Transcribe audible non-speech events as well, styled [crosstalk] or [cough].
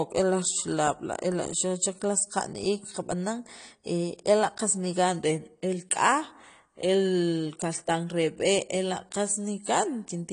e laj rixalaab' la' xu' chek laj iik' qab'anan [hesitation] ela' qas nigan re'en el k'aj y li kaltan reb'e' ela' qsas nigan